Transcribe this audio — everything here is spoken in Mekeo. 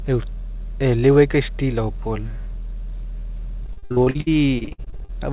e'eleua kai laopolaga loli